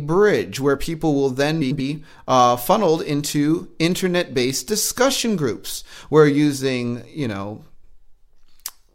bridge where people will then be uh, funneled into internet based discussion groups where using, you know,